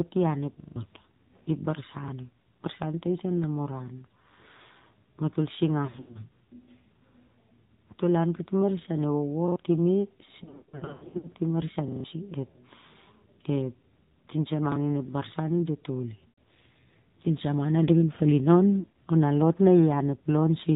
i ian i ep barsan ning i ian ep lon ep barrah timpukus an lamoran matol singah i ma am tol lan katim irian e wowo sur am tol niering timarisan ep tinsaman barsan a nudatoli, ep tinsaman na ding on a lot i lan ep lon sai